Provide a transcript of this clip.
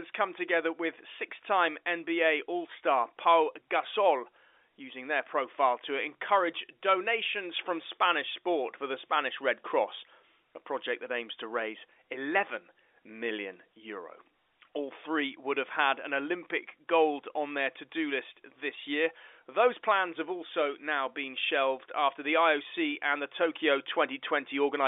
has come together with six time NBA All Star Pau Gasol using their profile to encourage donations from Spanish sport for the Spanish Red Cross, a project that aims to raise 11 million euro. All three would have had an Olympic gold on their to do list this year. Those plans have also now been shelved after the IOC and the Tokyo 2020 Organising